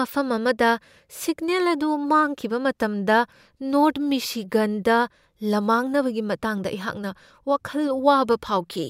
ꯃꯐꯝ ꯑꯃꯗ ꯁꯤꯒꯅꯦꯜ ꯑꯗꯨ ꯃꯥꯡꯈꯤꯕ ꯃꯇꯝꯗ ꯅꯣꯔ꯭ꯊ ꯃꯤꯁꯤꯒꯟꯗ ꯂꯝꯃꯥꯡꯅꯕꯒꯤ ꯃꯇꯥꯡꯗ ꯑꯩꯍꯥꯛꯅ ꯋꯥꯈꯜ ꯋꯥꯕ ꯐꯥꯎꯈꯤ ꯫